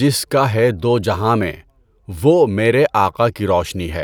جس کا ہے دو جہاں میں و ہ میرے آقا کی روشنی ہے